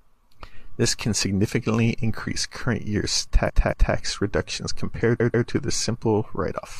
This can significantly increase current year's tax reductions compared to the simple write off.